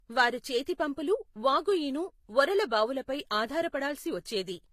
వారు చేతిపంపులు, వాగుఈను, ఒరల బావులపై ఆధారపడాల్సి వచ్చేది.